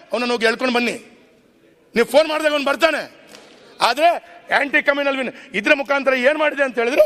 ಅವನನ್ನು ಹೋಗಿ ಹೇಳ್ಕೊಂಡು ಬನ್ನಿ ನೀವು ಫೋನ್ ಮಾಡಿದಾಗ ಅವ್ನು ಬರ್ತಾನೆ ಆದರೆ ಆ್ಯಂಟಿ ಕಮಿನಲ್ ವಿನ್ ಇದ್ರ ಮುಖಾಂತರ ಏನು ಮಾಡಿದೆ ಅಂತ ಹೇಳಿದ್ರೆ